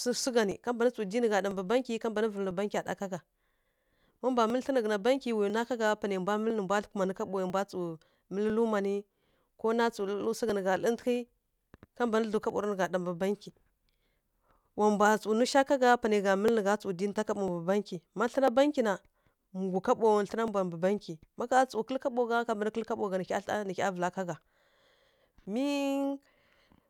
su su gha nǝ ka mban tsǝw dyi nǝ gha ɗa mbǝ bankyi ka mban vǝlǝ nǝ bankya ɗa ka gha, ma mbwa mǝlǝ thlǝn mbǝ bankyi wi nwa ka gha panai mbwa kumanǝ kaɓo na tsǝw mǝlǝ luma nǝ ko na tsǝw lǝlǝrǝ swu gha nǝ lǝrǝntǝghǝ. Ká mban dlǝw kaɓo ra nǝ gha ɗa mbǝ bankyi. Wa mbwa tsǝw nu sha ká ghá panai gha mǝlǝ nǝ gah tsǝw dyi ninta kaɓo mbǝ bankyi. Má thlǝna bankyi na, nggu kaɓa thlǝna mbwa mbǝ bankyi, ma gha tsǝw kǝlǝ kaɓo gha ká mban kǝlǝ kaɓo gha nǝ hya vǝla ká gha. Mi